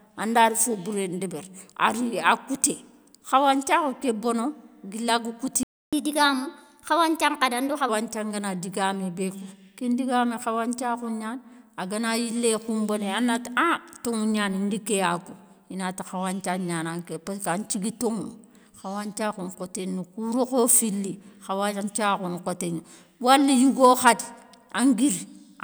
andare fo bouré ndébéri ari akouté, khawanthiakhou ké bono guila aga kouti idagamou, khawanthia nkha dé ando khawanthia ngana digamé bé koutou, kén ndigamé khawanthiakhou gnani, agana yilé khoumbéné anati annn tonŋou gnani ndi kéya ko. inati khawanthia gnana nké passka nthigui tonŋou khawanthiakhou nkhoté ni kou rékho fili, khawanthiakhou nkhoté, wala yigo khadi an guiri,